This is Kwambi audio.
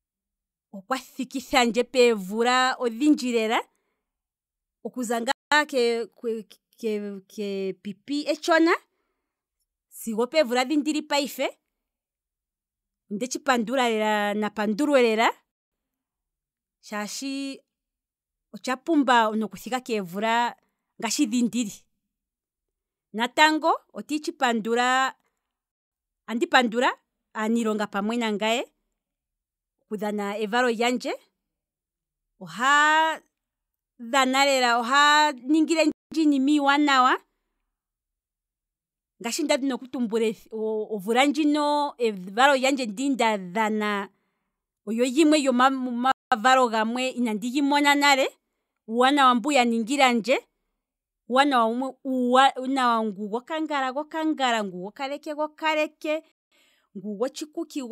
Okwa thiki thandje peemvula odhindji lela, okuza ngaa ke- ke- ke- kepipi etshona sigo okeemvula dhi ndili payife, onde tshipandula lela, na pandulwe lela, shaashi otsha pumba omuntu oku thika keemvula ngashi dhi ndili, natango andi tshu pandula, andi pandula aanilonga pamwe nangaye, oku dhana evalo lyandje, ohaya dhana lela. ohaya ningilendje iinima iiwinayi, ngashi nda dhini okutumbula omvula ndjino evalo lyandje ndi nda dhana olyo lyimwe lyomo mavaloinandi ga mona nale, uuwanawa mbu ya ningilandje, ngu goka ngala ngu gokakangala, ngu goka leke goka leke, ngu gotshikuki